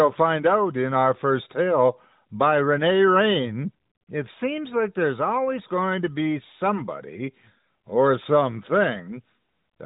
find out in our first tale by René Rehn, it seems like there's always going to be somebody or something that